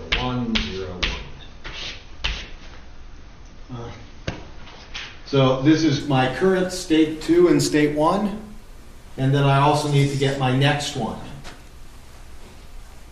one, zero, one. 01. Uh, so this is my current state two and state one. And then I also need to get my next one.